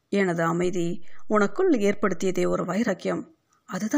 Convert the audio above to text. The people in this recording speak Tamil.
எனது அமைதி உனக்குள் ஏற்படுத்தியதே ஒரு வைராக்கியம் அதுதான்